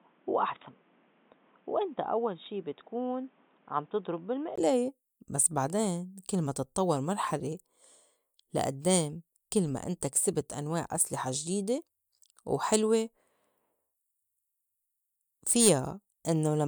وأحسن، وإنت أوّل شي بتكون عم تضرُب بالمئلاية بس بعدين كل ما تطوّر مرحلة لأدّام كل ما إنت كسِبِت أنواع أسلحة جديدة وحلوة فيا إنّو